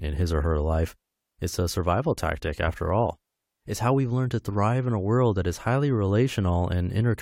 in his or her life. It's a survival tactic, after all. It's how we've learned to thrive in a world that is highly relational and